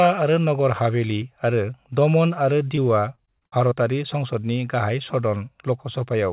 आरो नगर हावेली आरो दमन आरो दीउआ भारतारि संसदनि गाहाय सदन ल'क सभायाव